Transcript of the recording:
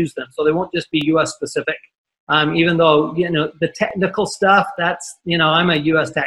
use them. So they won't just be U.S. specific. Um, even though you know the technical stuff, that's you know I'm a U.S. tax